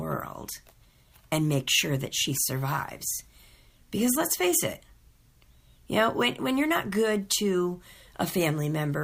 world and make sure that she survives. Because let's face it, you know, when, when you're not good to a family member,